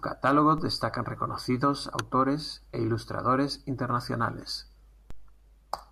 catálogo destacan reconocidos autores e ilustradores internacionales.